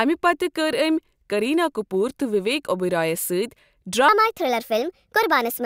اَمہِ پتہٕ کٔر أمۍ کرینہ کپوٗر تہٕ وویک اوبرائے یَس سۭتۍ ڈرامٲئی تھرلر فِلم قُربانَس